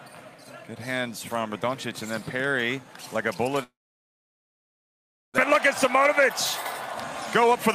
Good hands from Doncic and then Perry, like a bullet look at Simonovic go up for